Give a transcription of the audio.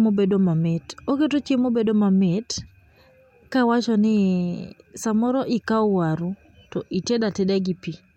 bedo mamit, oketo chiemo bedo mamit. Kawacho ni samoro ikawo waru to itedo ateda gi pi.